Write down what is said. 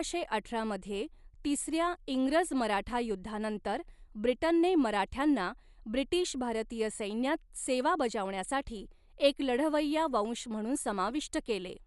अठरा मध्ये तिसऱ्या इंग्रज मराठा युद्धानंतर, ब्रिटनने मराठ्यांना ब्रिटीश भारतीय सैन्यात सेवा बजावण्यासाठी एक लढवय्या वंश म्हणून समाविष्ट केले.